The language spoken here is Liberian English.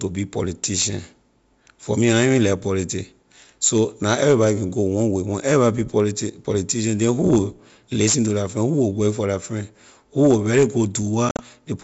to be politician for me I na even like politic so na everybody can go one way when everybody be politic politician then who will listen to la friend who will work for la friend who will really go do what ley